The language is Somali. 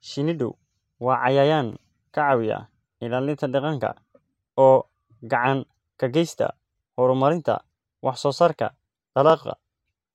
Shinnidu waa cayayaan ka caawiya ilaalinta deegaanka oo gacan ka geysta horumarinta wax soo saarka dalagga